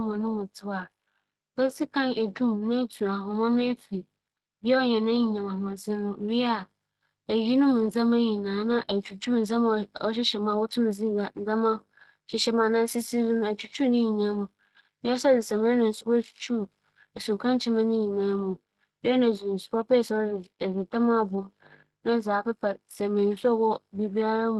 do ebien na muwie a,